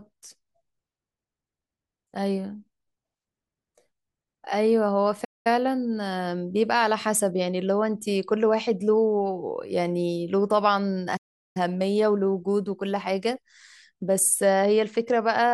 ايوه ايوه هو فعلا آم، بيبقى على حسب يعني اللي هو انت كل واحد له يعني له طبعا اهميه وله وجود وكل حاجه بس آه، هي الفكره بقى